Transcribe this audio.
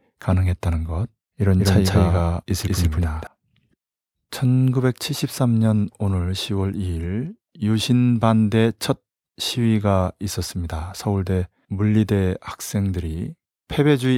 가능했다는 것 이런 차이가 있을 뿐입니다. 1973년 오늘 10월 2일 유신 반대 첫 시위가 있었습니다. 서울대 물리대 학생들이 패배주의,